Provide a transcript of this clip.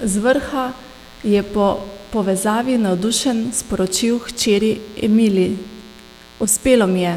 Z vrha je po povezavi navdušen sporočil hčeri Emili: "Uspelo mi je!